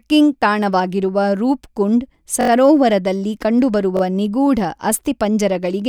trekking ತಾಣವಾಗಿರುವ ರೂಪ್‌ಕುಂಡ್, ಸರೋವರದಲ್ಲಿ ಕಂಡುಬರುವ ನಿಗೂಢ ಅಸ್ಥಿಪಂಜರಗಳಿಗೆ